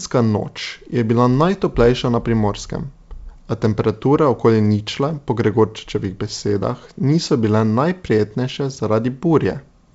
noč je bila najtoplejša na Primorskem, a temperature okoli ničle po Gregorčičevih besedah niso bile najprijetnejše zaradi burje.